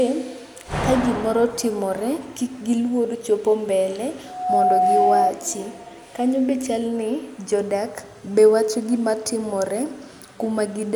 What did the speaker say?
be kagimoro otimore kik giluor chopo mbele mondo giwachi. Kanyo be chalni jodak be wacho gimatimore kumagidake,